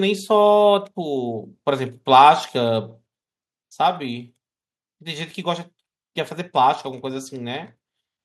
nem só, tipo, por exemplo, plástica, sabe? Tem gente que gosta de fazer plástica, alguma coisa assim, né?